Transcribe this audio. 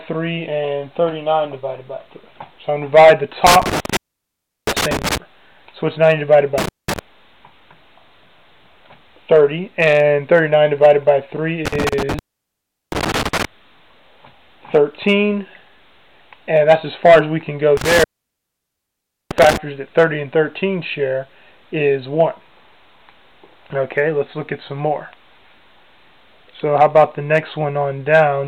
3 and 39 divided by 3. So I'm going to divide the number. So it's 90 divided by 30, and 39 divided by 3 13, and that's as far as we can go factors that 30 and 13 share is 1. Okay, let's look at some more. So how about the next one on down,